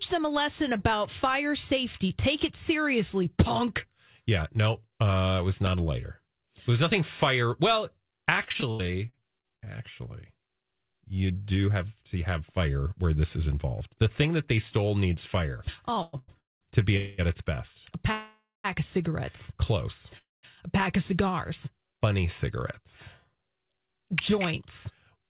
them a lesson about fire safety. Take it seriously, punk. Yeah, no, uh, it was not a lighter. It was nothing fire. Well, actually, actually, you do have to have fire where this is involved. The thing that they stole needs fire. Oh. To be at its best. A pack of cigarettes. Close. A pack of cigars. Funny cigarettes. Joints